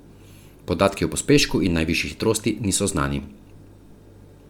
Podatki o pospešku in najvišji hitrosti niso znani.